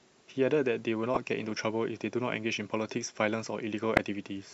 he added that they would not get into trouble if they do not engage in politics violence or illegal activities